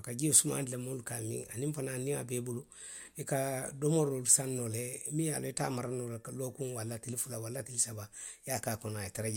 ka jio sumuyaandi le moolu ka a miŋ, aniŋ fanaŋ niŋ a be i bulu, i ka domoroolu saŋ noo le miŋ i ye a loŋ ne i te a mara noo la fo lookuŋ walla tili fula, wala tili saba i ye a ke a kono a ye tara